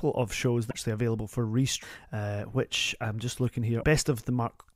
of shows actually available for restream, uh, which I'm just looking here best of the Mark